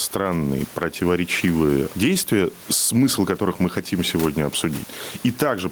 странные, противоречивые действия, смысл которых мы хотим сегодня обсудить. И также,